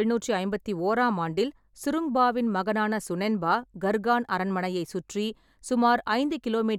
எழுநூற்று ஐம்பத்தி ஒராம் ஆண்டில் சுருங்பாவின் மகனான சுனென்பா, கர்கான் அரண்மனையை சுற்றி சுமார் ஐந்து கிலோமீட்டர்